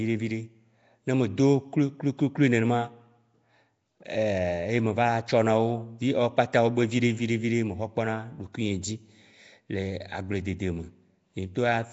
viɖe, viɖe, ne medowo klu- klu- klui klui nenema ye meva tsɔ nawo, ye wo kpatawo be viɖe, viɖe, viɖe ye mexɔ kpɔna ɖokui nye dzi le agbledede me. Nye ŋtɔa